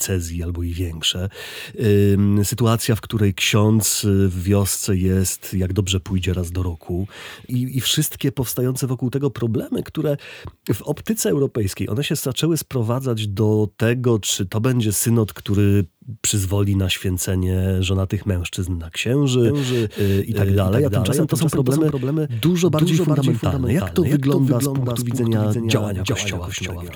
diecezji albo i większe. Y, sytuacja, w której ksiądz y, w wiosce jest, jak dobrze pójdzie, raz do roku. I, I wszystkie powstające wokół tego problemy, które w optyce europejskiej, one się zaczęły sprowadzać do tego, czy to będzie synod, który przyzwoli na święcenie żonatych mężczyzn na księży yy, i tak dalej, a tymczasem to są problemy dużo bardziej fundamentalne. Jak to wygląda z punktu widzenia działania Kościoła w tym regionie?